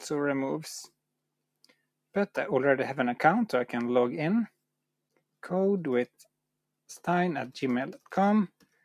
removes. But I already have an account so I can log in. Code with stein at gmail.com